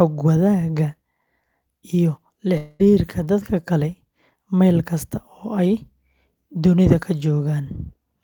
xog wadaagga, iyo la xiriirka dadka kale meel kasta oo ay dunida ka joogaan.